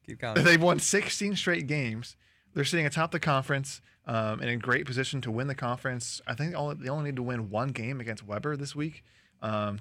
Keep going. They've won 16 straight games. They're sitting atop the conference um, and in great position to win the conference. I think all, they only need to win one game against Webber this week um,